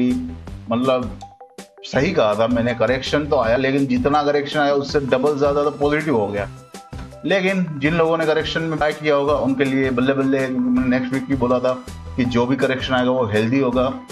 मतलब सही कहा था मैंने करेक्शन तो आया लेकिन जितना करेक्शन आया उससे डबल ज़्यादा तो पॉजिटिव हो गया लेकिन जिन लोगों ने करेक्शन में बाय किया होगा उनके लिए बल्ले बल्ले मैंने नेक्स्ट वीक भी बोला था कि जो भी करेक्शन आएगा वो हेल्दी होगा